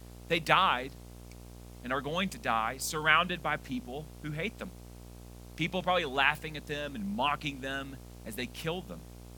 They died and are going to die surrounded by people who hate them. People probably laughing at them and mocking them as they kill them.